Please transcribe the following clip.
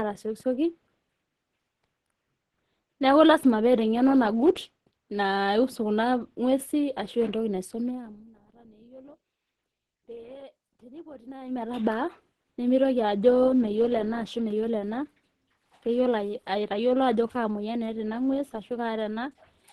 atasiokisioki. Neeku lasima peeta eng'eno nagut nai husu kuna nguesin ashu entoki naisomea anu inakata naa eyiolo pee tenipoti naji metabaa nemitoki ajo meyiolo ena ashu meyiolo ena keyiolo atayiolo ajo kaa moyian eta ena ng'ues ashu kaa eta ena